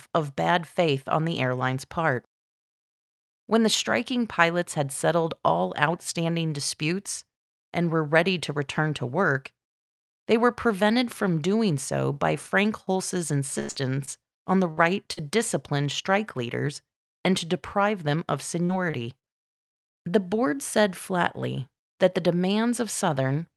of bad faith on the airline's part. When the striking pilots had settled all outstanding disputes and were ready to return to work, they were prevented from doing so by Frank Hulse's insistence on the right to discipline strike leaders and to deprive them of seniority. The board said flatly that the demands of Southern